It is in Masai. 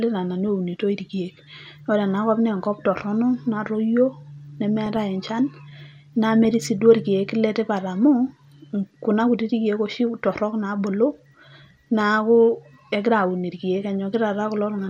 nanu eunitoi irkiek ero enakop na enkop toronoknatoyio nemeetae enchan nemetaa si rkiek le tipat oleng kuna kutitik kiek shi oleng nabulu neaku egira taa kulo